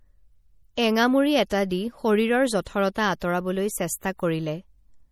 এঙামুৰি এটা দি শৰীৰৰ জঠৰতা আঁতৰাবলৈ চেষ্টা কৰিলে